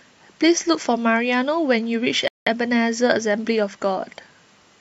please look for Mariano when you reach Ebenezer Assembly of God